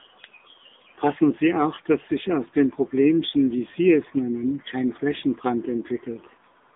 Passen Sie auf, dass sich aus dem Problemchen, wie Sie es nennen, kein Flächenbrand entwickelt.